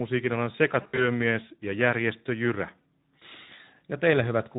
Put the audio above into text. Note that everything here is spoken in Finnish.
musiikin alan sekatyömies ja järjestö Jyrä. Ja teille hyvät